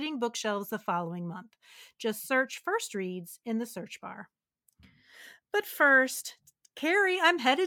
hitting bookshelves the following month. Just search First Reads in the search bar. But first, Carrie, I'm headed